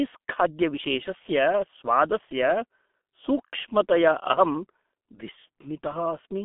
खाद्यविशेषस्य स्वादस्य सूक्ष्मतया अहं विस्मितः अस्मि।